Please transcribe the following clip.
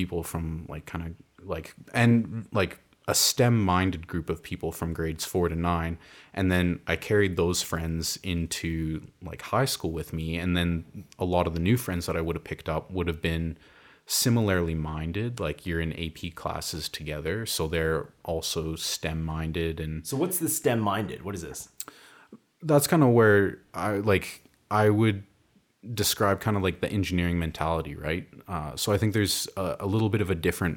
people from like kind of like and like a STEM-minded group of people from grades four to nine, and then I carried those friends into like high school with me, and then a lot of the new friends that I would have picked up would have been similarly minded like you're in ap classes together so they're also stem minded and so what's the stem minded what is this that's kind of where i like i would describe kind of like the engineering mentality right uh, so i think there's a, a, little bit of a different